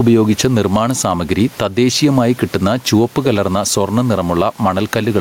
ഉപയോഗിച്ച നിർമ്മാണ സാമഗ്രി തദ്ദേശീയമായി കിട്ടുന്ന ചുവപ്പുകലർന്ന സ്വർണ്ണനിറമുള്ള മണൽക്കല്ലുകളായിരുന്നു.